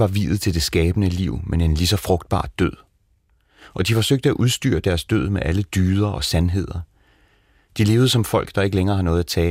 var videt til det skabende liv, men en lige så frugtbar død. Og de forsøgte at udstyre deres død med alle dyder og sandheder. De levede som folk, der ikke længere har noget at tabe,